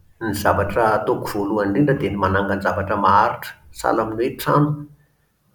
ny zavatra ataoko voalohany indrindra dia ny manangan-javatra maharitra. Sahala amin'ny hoe trano,